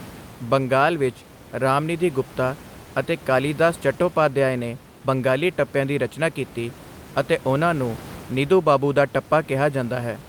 ਬੰਗਾਲ ਵਿੱਚ, ਰਾਮਨਿਧੀ ਗੁਪਤਾ ਅਤੇ ਕਾਲੀਦਾਸ ਚੱਟੋਪਾਧਿਆਏ ਨੇ ਬੰਗਾਲੀ ਟੱਪਿਆ ਦੀ ਰਚਨਾ ਕੀਤੀ ਅਤੇ ਉਹਨਾਂ ਨੂੰ ਨਿੱਧੂ ਬਾਬੂ ਦਾ ਟੱਪਾ ਕਿਹਾ ਜਾਂਦਾ ਹੈ।